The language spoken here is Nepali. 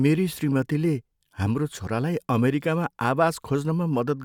मेरी श्रीमतीले हाम्रो छोरालाई अमेरिकामा आवास खोज्नमा मद्दत